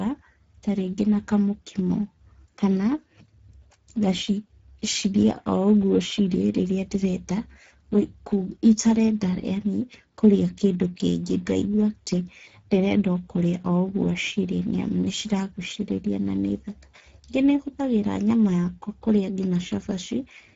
ta rĩngĩ na kamũkimo kana ngaciarĩa o ũguo cirĩ rĩrĩa ndĩrenda, itarenda yani kũrĩa kĩndũ kĩngĩ, ngaigua atĩ ndĩrenda kũrĩa o ũguo cirĩ nĩamu nĩcirangucĩrĩria na nĩ thaka. Ningĩ nĩhũthagĩra nyama yakwa kũrĩa ngina cabaci